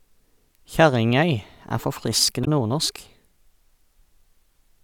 Kjerringøy er forfriskende nordnorsk!